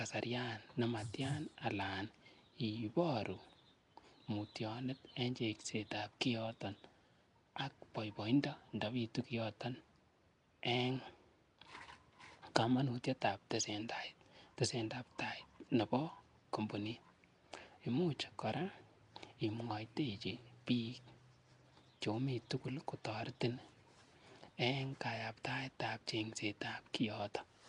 kasarian nematian ala iboru mutionet eng chengset ap koyoton ak boiboindo ndobitu koyoton eng komonutiet ap tesene tai nebo kompunit muuch kora imwoitechi biik chomi tugul kotoretin eng kayaptaet ap chengset ap koyoton.